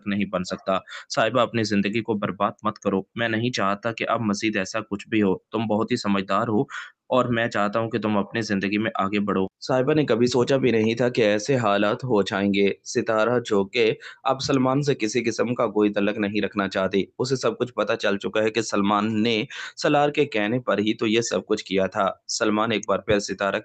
नहीं बन सकता साहिबा अपनी ज़िंदगी को बर्बाद मत करो मैं नहीं चाहता कि अब मज़ीद ऐसा कुछ भी हो तुम बहुत ही समझदार हो और मैं चाहता हूँ कि तुम अपने ज़िंदगी में आगे बढ़ो साहिबा ने कभी सोचा भी नहीं था कि ऐसे हालात हो जाएंगे सितारा जो कि अब सलमान से किसी किस्म का कोई तलक नहीं रखना चाहती उसे सब कुछ पता चल चुका है कि सलमान ने सलार के कहने पर ही तो ये सब कुछ किया था सलमान एक बार फिर सितारा